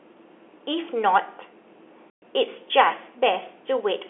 if not it's just best to wait